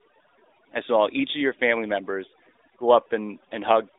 I saw each of your family members go up and, and hug